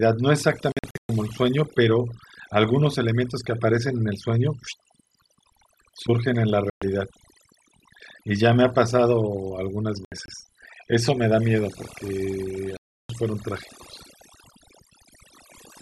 No exactamente como el sueño, pero algunos elementos que aparecen en el sueño surgen en la realidad. Y ya me ha pasado algunas veces. Eso me da miedo porque fueron trágicos,